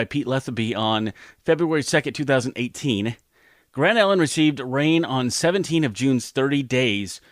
Pete Letheby on February 2nd, 2018, Grand Island received rain on 17 of June's 30 days